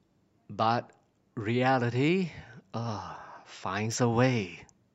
but reality uh finds a way